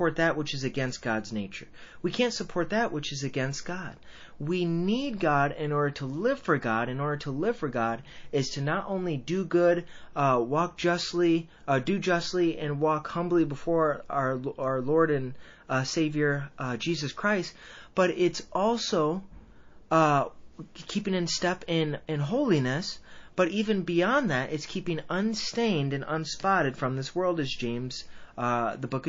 that which is against God's nature. We can't support that which is against God we need God in order to live for God. In order to live for God is to not only do good, uh, walk justly, uh, do justly, and walk humbly before our our Lord and uh, Savior uh, Jesus Christ, but it's also uh, keeping in step in in holiness. But even beyond that, it's keeping unstained and unspotted from this world, as James, uh, the book of